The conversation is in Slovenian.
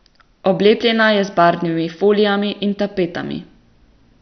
Oblepljena je z barvnimi folijami in tapetami.